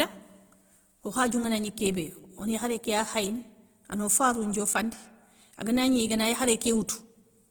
da, o khadiou ngana gni kébé, one yakharé ké ya khayini. ano farou ndiofandi. Agana gni igana yakharé ké woutou.